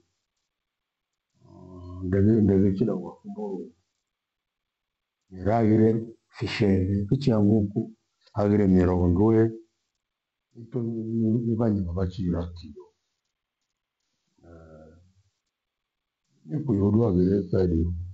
ngeri- ngerichina hua fumbo huo. Mira aghire fisheghe, kwichia nguku haghire miraunduye vaima vachiighatio. nikwio duo haghire thadio